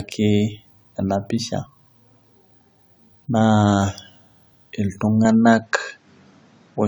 enapisha na ltunganak